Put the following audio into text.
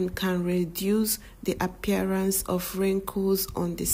and can reduce the appearance of wrinkles on the